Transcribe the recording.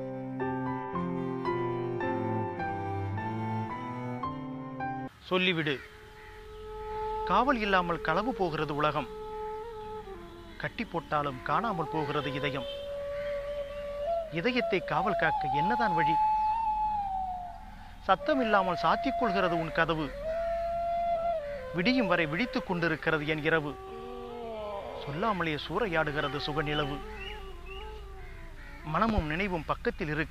சொல்லிவிடு காவல் இல்லாமல் களவு போகிறது உலகம் கட்டி போட்டாலும் காணாமல் போகிறது இதயம் இதயத்தை காவல் காக்க என்னதான் வழி சத்தம் இல்லாமல் சாத்திக் கொள்கிறது உன் கதவு விடியும் வரை விழித்துக் கொண்டிருக்கிறது என் இரவு சொல்லாமலே சூறையாடுகிறது சுகநிலவு மனமும் நினைவும் பக்கத்தில் இருக்க